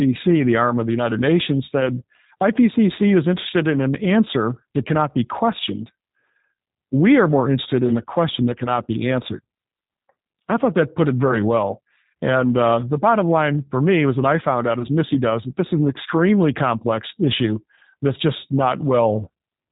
the arm of the United Nations, said. IPCC is interested in an answer that cannot be questioned we are more interested in a question that cannot be answered. I thought that put it very well. And uh, the bottom line for me was that I found out, as Missy does, that this is an extremely complex issue that's just not well